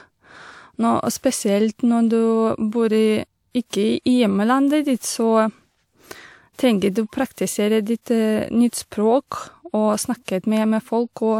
nå Og spesielt når du bor i ikke i hjemlandet ditt, så trenger du praktisere ditt nytt språk og snakket mer med folk og...